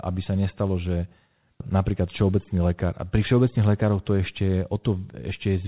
aby sa nestalo, že napríklad všeobecný lekár. A pri všeobecných lekároch to ešte, o to ešte je